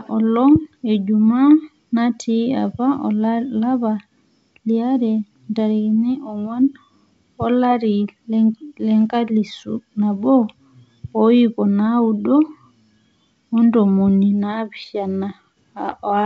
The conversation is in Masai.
olong ejuma natii apa olapa liare ntarikini ong'uan olari lenkalisu nabo oip naaudo ontomoni naapishana